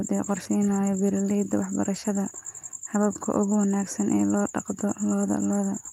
qorshayaal siinayo beeralayda waxbarashada hababka ugu wanaagsan ee loo dhaqdo lo'da lo'da.